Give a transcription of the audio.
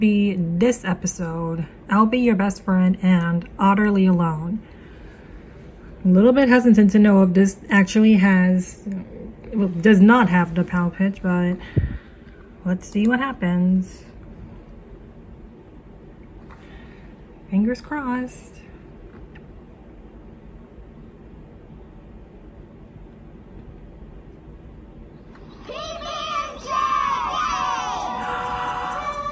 be this episode, I'll be your best friend and Otterly Alone. A little bit hesitant to know if this actually has, well, does not have the PAL pitch, but let's see what happens. Fingers crossed.